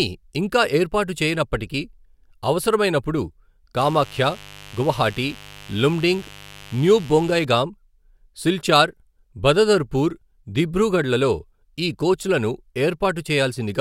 ఇంకా ఏర్పాటు చేయనప్పటికీ, అవసరమైనపుడు కామాఖ్య, గువాహటి, లుమ్డింగ్, న్యూ బొంగైగామ్, సిల్చార్, బదదర్పూర్, దిబ్రూఘడ్లలో ఈ కోచ్లను ఏర్పాటు చేయాల్సిందిగా